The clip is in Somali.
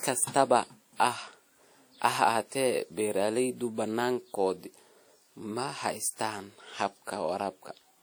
kastaba ha ahaatee, beeralayda badankoodu ma haystaan ??hababka waraabka.